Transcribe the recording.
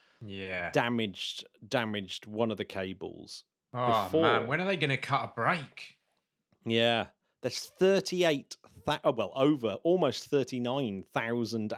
yeah damaged damaged one of the cables. Oh before. man, when are they going to cut a break? Yeah, there's 38, well, over almost 39,000